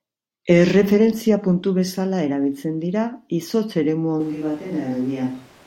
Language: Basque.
Erreferentzia puntu bezala erabiltzen dira izotz eremu handi baten erdian.